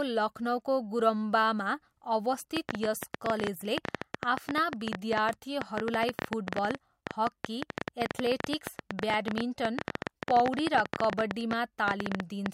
लखनऊको गुरम्बामा अवस्थित यस कलेजले आफ्ना विद्यार्थीहरूलाई फुटबल, हक्की, एथ्लेटिक्स, ब्याडमिन्टन, पौडी र कबड्डीमा तालिम दिन्छ।